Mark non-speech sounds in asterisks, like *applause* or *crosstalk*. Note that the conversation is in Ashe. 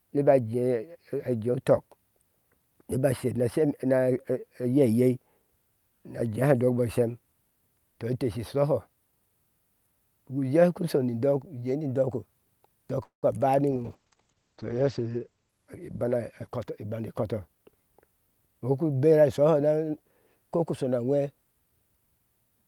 ni ba kee *hesitation* ajeu utɔk niba sher na shem na ayei yei na jeha adɔk bɔɔ shem tɔ inte shi shoho bik jee ku shoni ndɔk mdɔko aba ni ŋo tɔ iye ashu bana a kɔto ibane kɔtɔ iŋo ku bera ishoho naa koki shona awhee